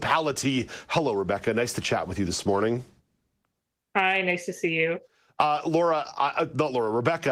Municipality. Hello, Rebecca. Nice to chat with you this morning. Hi, nice to see you. Uh, Laura, I, uh, not Laura, Rebecca,